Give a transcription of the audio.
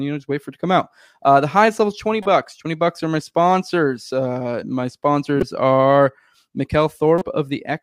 you know, just wait for it to come out. Uh, the highest level is twenty bucks. Twenty bucks are my sponsors. Uh, my sponsors are Mikkel Thorpe of the